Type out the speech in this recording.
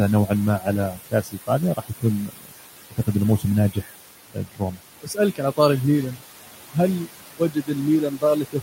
نوعا ما على كاس ايطاليا راح يكون اعتقد انه موسم ناجح لروما بسالك على طار الميلان هل وجد الميلان ضالته في